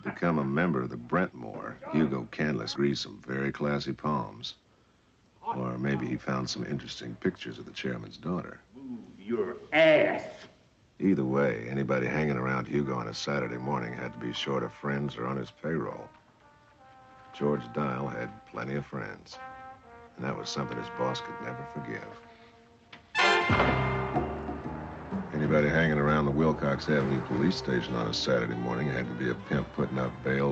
become a member of the Brentmore, Hugo Candless greased some very classy palms. Or maybe he found some interesting pictures of the chairman's daughter. Move your ass! Either way, anybody hanging around Hugo on a Saturday morning had to be short of friends or on his payroll. George Dial had plenty of friends. And that was something his boss could never forgive. Anybody hanging around the Wilcox Avenue police station on a Saturday morning had to be a pimp putting up bail,